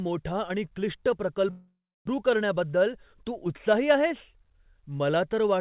मोठा आणि क्लिष्ट प्रकल्प सुरू करण्याबद्दल तू उत्साही आहेस? मला तर